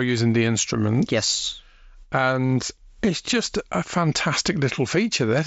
using the instrument. Yes, and it's just a fantastic little feature. This